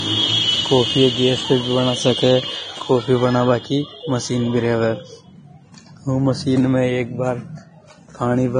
ऊ मशीन में एक बार पानी